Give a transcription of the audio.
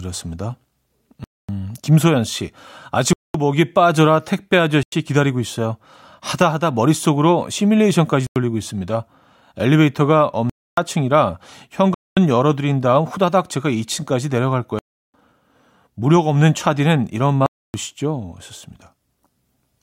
들려드렸습니다. 음, 김소연 씨. 아침부터 목이 빠져라 택배 아저씨 기다리고 있어요. 하다 하다 머릿속으로 시뮬레이션까지 돌리고 있습니다. 엘리베이터가 없는 4층이라 현관문 열어드린 다음 후다닥 제가 2층까지 내려갈 거예요. 무력 없는 차디는 이런 마음 모르시죠? 썼습니다.